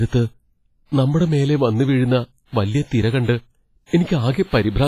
തീരത്ത് നമ്മടെ മേലേ വന്നുവീഴുന്ന വല്യ തിര കണ്ട് എനിക്ക് ആകെ പരിഭ്രാന്തിയായി.